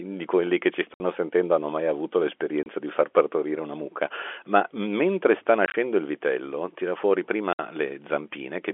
di quelli che ci stanno sentendo hanno mai avuto l'esperienza di far partorire una mucca, ma mentre sta nascendo il vitello, tira fuori prima le zampine che